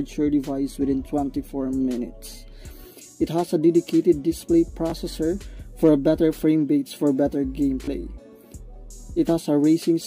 your device within 24 minutes. It has a dedicated display processor for better frame rates for better gameplay. It has a racing